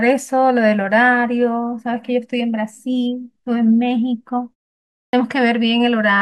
eso, lo del horario. Sabes que yo estoy en Brasil, tú en México. Tenemos que ver bien el